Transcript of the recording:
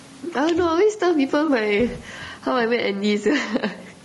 I don't know I always tell people my how I met Andy sia